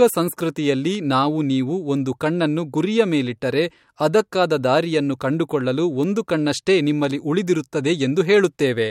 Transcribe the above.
ಸಂಸ್ಕೃತಿಯಲ್ಲಿ ನಾವು ನೀವು ಒಂದು ಕಣ್ಣನ್ನು ಗುರಿಯ ಮೇಲಿಟ್ಟರೆ ಅದಕ್ಕಾದ ದಾರಿಯನ್ನು ಕಂಡುಕೊಳ್ಳಲು ಒಂದು ಕಣ್ಣಷ್ಟೇ ನಿಮ್ಮಲ್ಲಿ ಉಳಿದಿರುತ್ತದೆ ಎಂದು ಹೇಳುತ್ತೇವೆ.